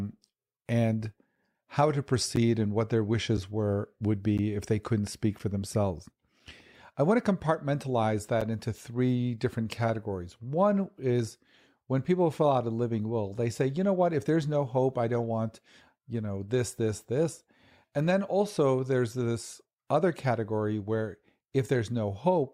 and how to proceed and what their wishes were would be if they couldn't speak for themselves i want to compartmentalize that into three different categories one is when people fill out a living will they say you know what if there's no hope i don't want you know this this this and then also there's this other category where if there's no hope,